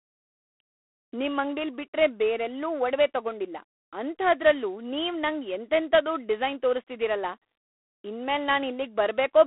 ನಿಮ್ಮಂಗ್ಡಿಲ್‌ ಬಿಟ್ರೆ ಬೇರೆಲ್ಲೂ ಒಡವೆ ತಗೊಂಡಿಲ್ಲ, ಅಂಥಾದ್ರಲ್ಲೂ ನೀವ್ ನಂಗ್ ಎಂತೆಂಥದೋ ಡಿಸೈನ್‌ ತೋರಿಸ್ತಿದೀರಲ! ಇನ್ಮೇಲ್‌ ನಾನ್‌ ಇಲ್ಲಿಗ್‌ ಬರ್ಬೇಕೋ